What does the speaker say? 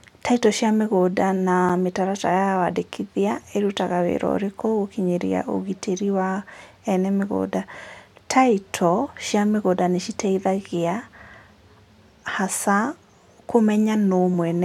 Taitũ cia mĩgũnda na mĩtaratara ya wandĩkithia ĩrutaga wĩra ũrĩkũ gũkinyanĩria ũgitĩri wa eene mĩgũnda? Taitũ cia mĩgũnda nĩ citeithagia hasa kũmenya nĩ mwene